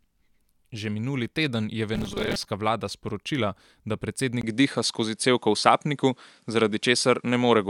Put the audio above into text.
Že minuli teden je venezuelska vlada sporočila, da predsednik diha skozi cevko v sapniku, zaradi česar ne more